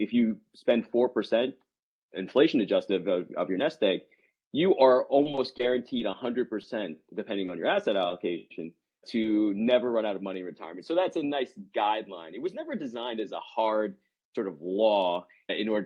if you spend 4% inflation adjusted of, of your nest egg, you are almost guaranteed 100%, depending on your asset allocation, to never run out of money in retirement. So that's a nice guideline. It was never designed as a hard sort of law in order